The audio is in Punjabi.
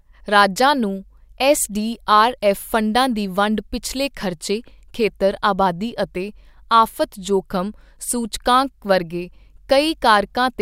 ਰਾਜਾਂ ਨੂੰ ਐੱਸਡੀਆਰਐੱਫ ਫੰਡਾਂ ਦੀ ਵੰਡ ਪਿਛਲੇ ਖਰਚੇ, ਖੇਤਰ, ਆਬਾਦੀ ਅਤੇ ਆਫ਼ਤ ਜੋਖਮ ਸੂਚਕਾਂਕ ਵਰਗੇ ਕਈ ਕਾਰਕਾਂ